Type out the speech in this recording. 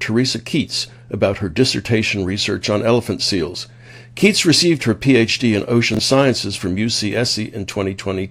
Theresa Keates about her dissertation research on elephant seals. Keates received her PhD in ocean sciences from UCSC in 2022.